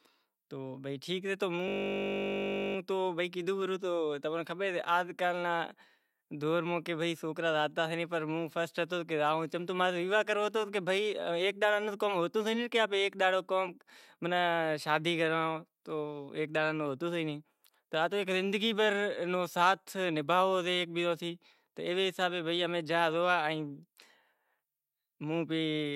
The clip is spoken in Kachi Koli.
موں کیدہو پرہو کہ آجکل نے دور میں سوکرو زاہتو نتھی پنڑ موں گیو ای زندگی بھر نو ساتھ سے نبھانوڑو سے تو ہوں گیو تو ایوے حساب تھیں امیں گیا زویا ہوں بھی